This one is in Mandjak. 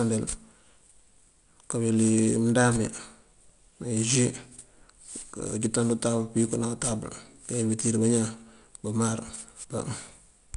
unsoŋdeel, kaweli mëëndáan, nájúu káanjunkan dí untabël pëëyunkaanaan untabël, kee wiitar bañaan bëmaar aba.